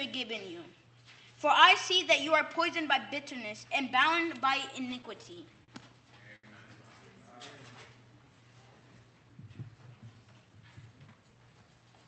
forgiven you. For I see that you are poisoned by bitterness and bound by iniquity.